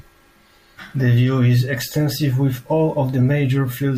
The view is extensive with all of the major fells